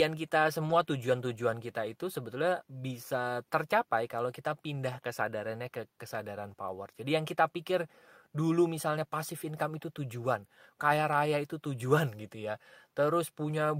kita semua tujuan-tujuan kita itu sebetulnya bisa tercapai kalau kita pindah kesadarannya ke kesadaran power jadi yang kita pikir dulu misalnya pasif income itu tujuan kaya raya itu tujuan gitu ya terus punya